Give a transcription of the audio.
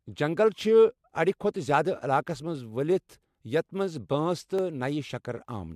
جَنٛگَل چِھِ اَڈِ کھۄتہٕ زِیادٕ عَلاقس منٛز ولِتھ ، ییٛتھ مَنٛز بانٛس تہٕ نیہ شَکرعام